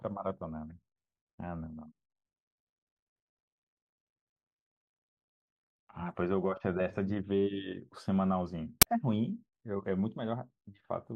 pra maratonar, né? Ah, não, não. Ah, pois eu gosto é dessa de ver o semanalzinho. É ruim, eu- é muito melhor, de fato,